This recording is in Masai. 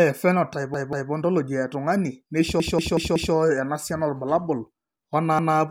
ephenotype ontology etung'ani neishooyo enasiana oorbulabul onaapuku